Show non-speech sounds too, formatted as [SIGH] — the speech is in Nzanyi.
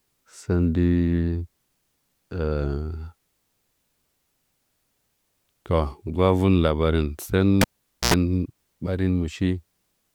[HESITATION] to ngwa veenɚ labaran ɓarih mɨshi